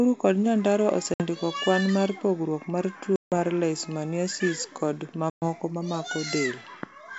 kod Nyandarua osendiko kwan mar pogruok mar tuo mar leishmaniasis kod mamoko mamako del.